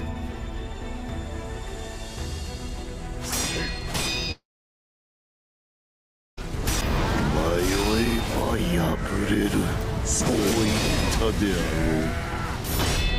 ば破れるそう言ったであろう